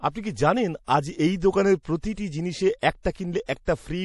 আপনি কি জানেন আজ এই দোকানের প্রতিটি জিনিসে 'একটা কিনলে একটা ফ্রি'